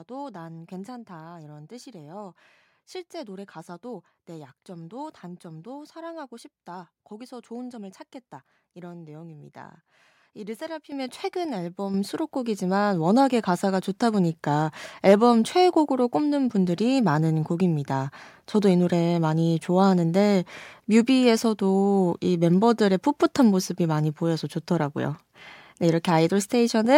난 괜찮다 이런 뜻이래요. 실제 노래 가사도 내 약점도 단점도 사랑하고 싶다. 거기서 좋은 점을 찾겠다. 이런 내용입니다. 이 르세라핌의 최근 앨범 수록곡이지만 워낙에 가사가 좋다 보니까 앨범 최애곡으로 꼽는 분들이 많은 곡입니다. 저도 이 노래 많이 좋아하는데 뮤비에서도 이 멤버들의 풋풋한 모습이 많이 보여서 좋더라고요. 네, 이렇게 아이돌 스테이션은